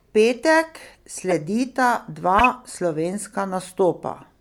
V petek sledita dva slovenska nastopa.